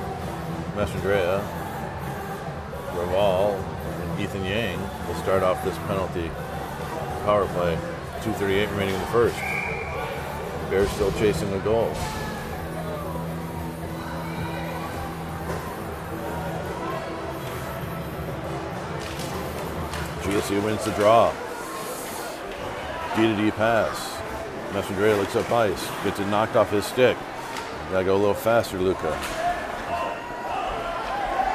Messandrea, Raval, and Ethan Yang will start off this penalty power play. 2.38 remaining in the first. Bears still chasing the goal. Vegas. He wins the draw. D to D pass. Messenger looks up ice. Gets it knocked off his stick. Gotta go a little faster, Luca.